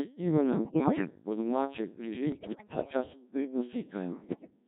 Ivana Volerja, po domače pri Žlebniku, ta čas pridno sekajo.